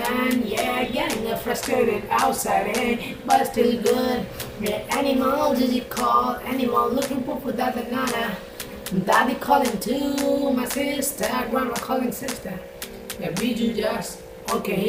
time, yeah, getting frustrated outside, eh? But still good. The animal, did you call? Animal looking for food that banana. Uh, daddy calling too, my sister, grandma calling sister. The video just, okay,